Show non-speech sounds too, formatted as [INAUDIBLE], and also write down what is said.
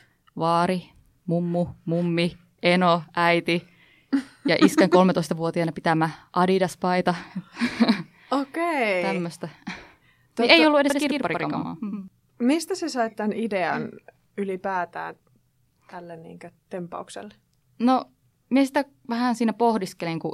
vaari, mummu, mummi, eno, äiti ja iskän 13-vuotiaana pitämä Adidas-paita. [LAUGHS] Okei. Okay. Tämmöistä. Totta... Niin tota- ei ollut edes kirpparikamaa. Mm. Mistä sä sait tämän idean ylipäätään tälle niin tempaukselle? No, minä sitä vähän siinä pohdiskelin, kun